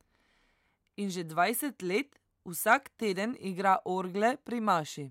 In že dvajset let vsak teden igra orgle pri maši.